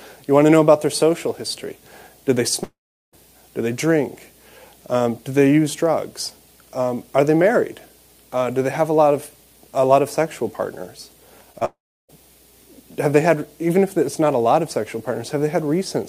You want to know about their social history. Do they smoke? Do they drink? Um, do they use drugs? Um, are they married? Uh, do they have a lot of a lot of sexual partners? have they had even if it's not a lot of sexual partners? Have they had recent